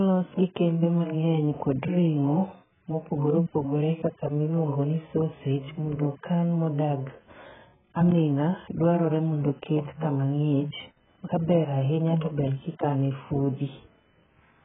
olos gi kembe mangény kod ringó mopogore opogore kaka ma iluongoni sosej, mondo okan ma odag amingá, dwarore mondo oket kama ngích. Kaber ahinya to ber ka ikane fudhi.